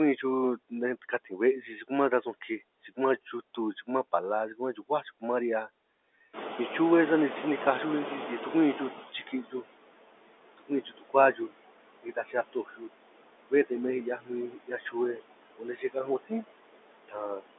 chuj nej katin be' sisi si kuman rasun kij si kuman chutu si kuman pala si kuman chukuá, si kuman ri'hia ni chuhue sani si nikaj chuj huin si tukumin chuj chiki chuj tukumin chuj tukua chuj, nitaj si atoj chuj bé ta hin 'hiaj huin 'hiaj chuhue ngo' chej kaanj 'ngo sí tan,